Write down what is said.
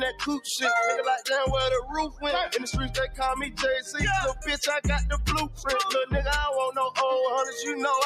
that coupe shit, nigga like down where the roof went. In the streets they call me JC. Yeah. Little bitch, I got the blueprint. Little nigga, I want no old hunters, you know